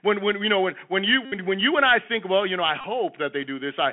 When, when, you know, when, when, you, when, when you and I think, well, you know, I hope that they do this, I